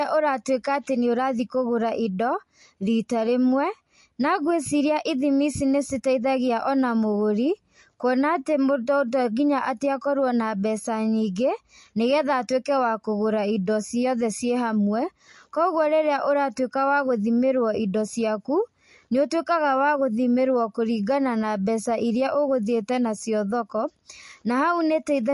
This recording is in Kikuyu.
ũratuĩka atĩ nĩũrathiĩ kũgũra indo, rĩta rĩmwe, na ngwĩciria ithimi ici nĩciteithagia ona mũgũrĩ, kuona atĩ mũndũ to nginya atĩ akorwo na mbeca nyingĩ, nĩgetha atuĩke wa kũgũra indo ciothe ciĩ hamwe, koguo rĩrĩa ũratuĩka wa gũthimĩrwo indo ciaku, nĩũtuĩkaga wa gũthimĩrwo kũringana na mbeca iria ũgũthiĩte nacio thoko, na hau nĩteithagia